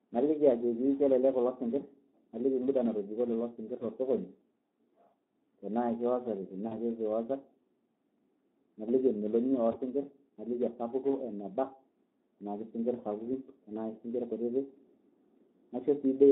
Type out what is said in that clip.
naliki ajoki kelelek, kulo sinkir naliki muda natobiko lelo sinkir sokoni, tenaakiwozate tenaa keitu iwoza, naliki emeloni oo sinkir, nalik esapuko eneba tenaa kesinkir sapukin tenaa sinkir kutitik. naisho sii bei